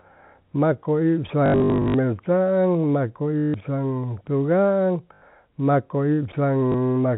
macʉibzaŋmechaaŋ, macʉibzaŋtugaaŋ, macʉibzaŋmactazaŋ,